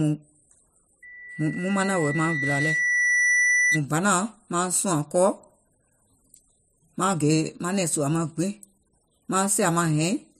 e taìŋ muŋ manàŋ wèè mauŋ gbìlà mùŋ banàuŋ mauŋ sùà kɔɔ, mauŋ gè manɛ̀ŋ sùà maŋ gbiŋ mauŋ vàì maŋ hɛiŋ,